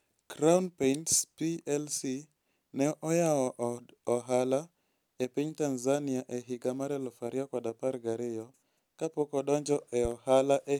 Crown Paints Plc ne oyawo od ohala e piny Tanzania e higa mar 2012 kapok odonjo e ohala e